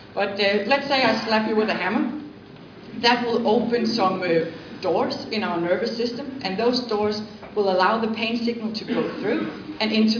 But uh, let's say I slap you with a hammer. That will open some uh, doors in our nervous system, and those doors will allow the pain signal to go through and into